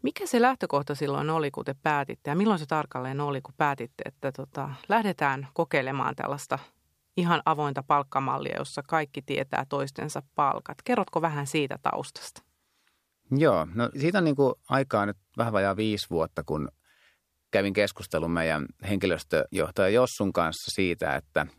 Mikä se lähtökohta silloin oli, kun te päätitte ja milloin se tarkalleen oli, kun päätitte, että tota, lähdetään kokeilemaan tällaista ihan avointa palkkamallia, jossa kaikki tietää toistensa palkat. Kerrotko vähän siitä taustasta? Joo, no siitä on niin kuin aikaa nyt vähän vajaa viisi vuotta, kun kävin keskustelun meidän henkilöstöjohtaja Jossun kanssa siitä, että